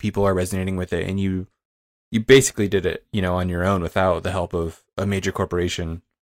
people are resonating with it and you you basically did it, you know, on your own without the help of a major corporation.